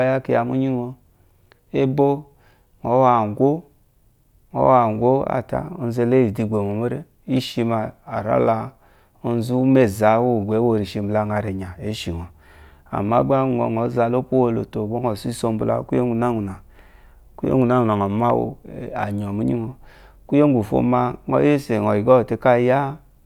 abaya kiya minyi nyɔ ebo nyɔ wawa ngɔ nyɔ wawa ngɔ ate ozole iyi idu igbomo more ishi nyɔ nyɔ rala umeza wu ba ewo rishi mbalanya le ki ishinyɔ amagba nyɔ gba nyɔ wulopuwoloto gb nyɔ siso balawu kuyi guna guna kuye guna guna nyɔ mawu anyo miyenyɔ kuye gufoma nyɔ yese nyɔ